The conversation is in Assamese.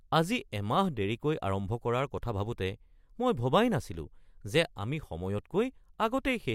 আমি এমাহ দেৰিকৈ আৰম্ভ কৰাৰ কথা ভাবোঁতে মই ভবাই নাছিলোঁ যে আমি সময়তকৈ আগতেই